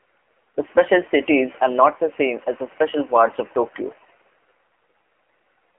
The special cities are not the same as the special wards of Tokyo.